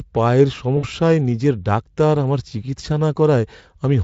পায়ের সমস্যায় নিজের ডাক্তার আমার চিকিৎসা না করায় আমি